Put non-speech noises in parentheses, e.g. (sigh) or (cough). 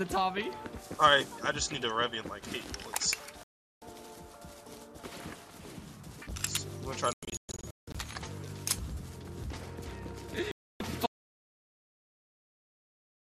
the Tommy. Alright, I just need a Revy and like eight gonna try to meet you. (laughs) a fucking I